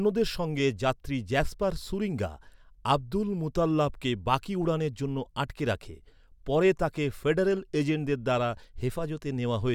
অন্যদের সঙ্গে যাত্রী জ্যাসপার শুরিঙ্গা, আব্দুলমুতাল্লাবকে বাকি উড়ানের জন্য আটকে রাখে। পরে তাকে ফেডারেল এজেন্টদের দ্বারা হেফাজতে নেওয়া